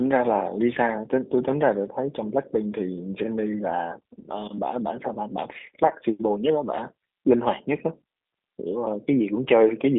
tính ra là Lisa tính, tôi tính ra được thấy trong Blackpink thì Jennie là ờ, bả bả sao là bả flexible nhất á bả linh hoạt nhất á kiểu ờ, cái gì cũng chơi cái gì